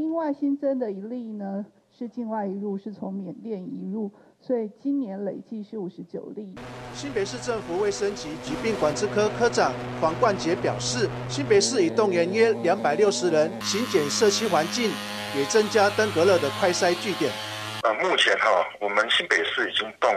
另外新增的一例呢？是境外移入，是从缅甸移入，所以今年累计是五十九例。新北市政府卫生局疾病管制科科长黄冠杰表示，新北市已动员约两百六十人巡检社区环境，也增加登革热的快筛据点。目前哈，我们新北市已经动